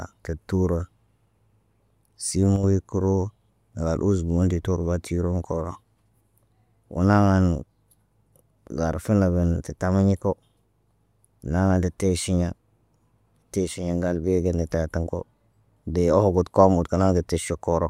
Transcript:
kə turo. Sii mobi kəroo ŋgal uzbu nditorowa tiron kooro. Woo naŋgən, gar fene ben tə tamaniɲ ko. Naŋga le teeʃiɲa. Teʃiɲa ŋgal ɓe gin ne tekan ko. Dee oho got koom wun kəna gə tiʃokoro